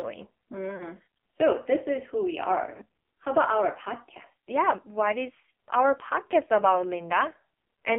doing. Mm. So, this is who we are. How about our podcast? Yeah, what is our podcast about, Linda? And